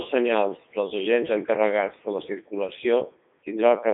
dels senyals dels agents encarregats de la circulació tindrà el